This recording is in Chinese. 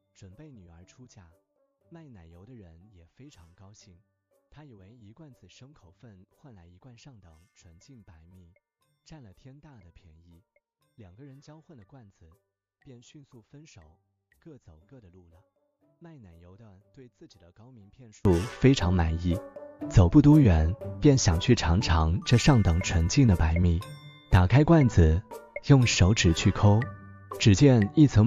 准备女儿出嫁。卖奶油的人也非常高兴，他以为一罐子牲口粪换来一罐上等纯净白米，占了天大的便宜。两个人交换了罐子，便迅速分手，各走各的路了。卖奶油的对自己的高明骗术非常满意，走不多远，便想去尝尝这上等纯净的白米。打开罐子，用手指去抠。只见一层